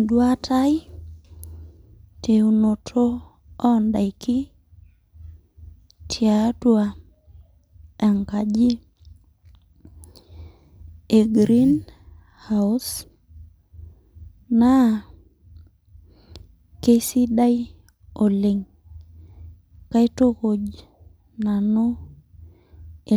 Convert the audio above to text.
eduata ai teunoto odaiki tiatua enkaji e greenhouse, naa kesidai oleng. Kaitukuj nanu